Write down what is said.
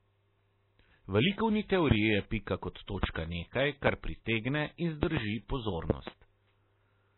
V likovni teoriji je pika kot točka nekaj, kar pritegne in zdrži pozornost.